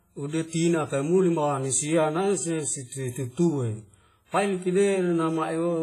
udetina kaimuli mawanusia nae se se sesetua e pai luki de nama ewo